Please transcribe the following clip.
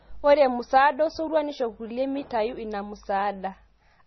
Ore musaada osotua nisho kulie meitayu ina musaada